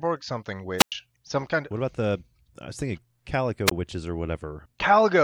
Urborg something witch, some kind of. What about the? I was thinking Caligo witches or whatever. Caligo,